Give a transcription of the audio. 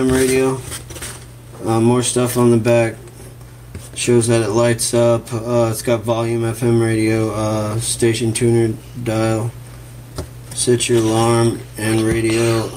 radio. Uh, more stuff on the back shows that it lights up. Uh, it's got volume, FM radio, uh, station tuner dial, set your alarm, and radio.